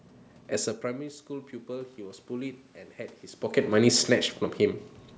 as A primary school pupil he was bullied and had his pocket money snatched from him